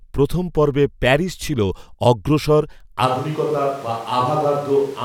প্রথম পর্বে প্যারিস ছিল অগ্রসর, আধুনিকতা বা আভাঁগার্দ,